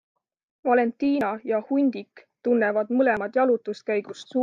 Valentina ja Hundik tunnevad mõlemad jalutuskäigust